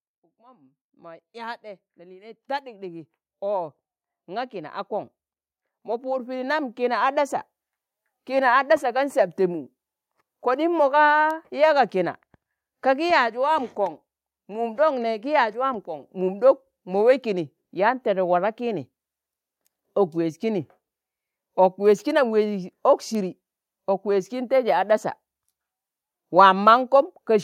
ukmom? ma yadɗẹ la'linnei ta ɗikɗigi, ọ, ṇga kina a kọṇ, mọ pụụd pidi nam kina a ɗasa, kina a ɗasa gan sabtẹ mu, koɗim mo ga yaa ga kina ka gi yaaz waamkoṇ, mum ɗok ne gi yaaz waam kon, mum ɗok mo we kini yaan teduk waa da kiini, ok weez kini, ok weez kinam weiji ok siri, ok weez kin teije a ɗasa waam mankom ka